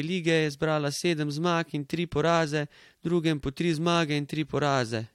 lige je zbrala sedem zmag in tri poraze, v drugem po tri zmage in tri poraze.